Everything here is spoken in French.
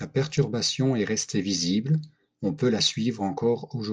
la perturbation est restée visible, on peut la suivre encore aujourd’hui.